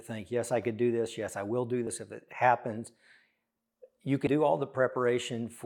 think, yes, I could do this. Yes, I will do this if it happens. You can do all the preparation